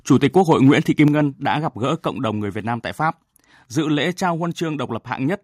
Chủ tịch Quốc hội Nguyễn Thị Kim Ngân đã gặp gỡ cộng đồng người Việt Nam tại Pháp, dự lễ trao huân chương độc lập hạng nhất